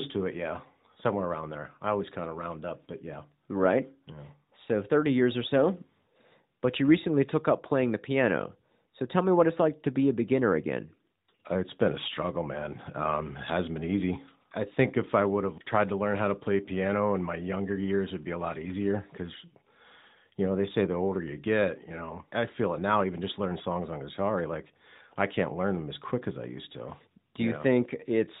to it, yeah. Somewhere around there. I always kind of round up, but yeah. Right. Yeah. So, 30 years or so but you recently took up playing the piano. So tell me what it's like to be a beginner again. Uh, it's been a struggle, man. Um, hasn't been easy. I think if I would have tried to learn how to play piano in my younger years, would be a lot easier because, you know, they say the older you get, you know, I feel it now. Even just learning songs on guitar, like I can't learn them as quick as I used to. Do you yeah. think it's